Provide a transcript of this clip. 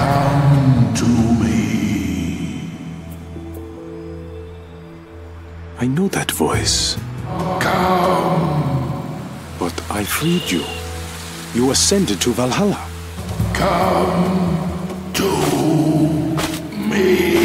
I know that voice. Come. But I freed you. You ascended to Valhalla. Come to